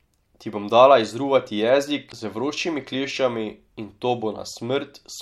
ti bom dala izruvati jezik z vročimi kleščami, in to bo na smrt